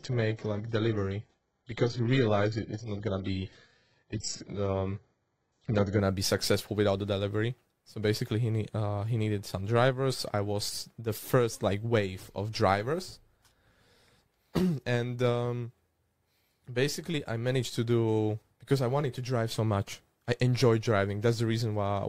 to make like delivery because you realize it, it's not gonna be it's um, not gonna be successful without the delivery. So basically, he ne- uh, he needed some drivers. I was the first like wave of drivers, and um, basically, I managed to do because I wanted to drive so much. I enjoy driving. That's the reason why